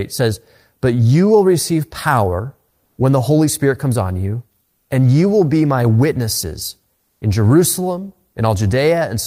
8 says, But you will receive power when the Holy Spirit comes on you, and you will be my witnesses in Jerusalem, in all Judea and